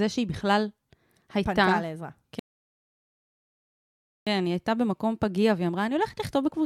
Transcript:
שהיא בכלל הייתה... פנתה לעזרה. כן, היא הייתה במקום פגיע, והיא אמרה, אני הולכת לכתוב בקבוצה